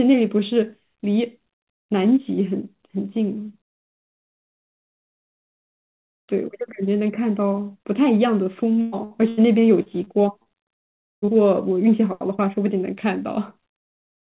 那里不是离南极很很近吗？对，我就感觉能看到不太一样的风貌，而且那边有极光，如果我运气好的话，说不定能看到。